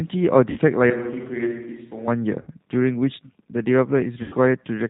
warranty or defect liability period is for one year during which the developer is required to